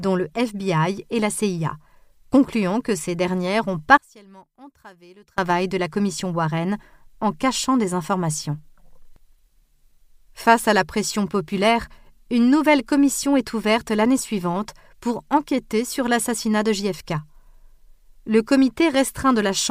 dont le FBI et la CIA concluant que ces dernières ont partiellement entravé le travail de la commission Warren en cachant des informations. Face à la pression populaire, une nouvelle commission est ouverte l'année suivante pour enquêter sur l'assassinat de JFK. Le comité restreint de la